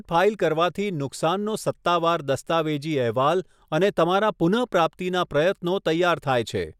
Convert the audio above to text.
File કરવાથી નુકસાનનો સત્તાવાર દસ્તાવેજી અહેવાલ અને તમારા પુનઃપ્રાપ્તિના પ્રયત્નો તૈયાર થાય છે.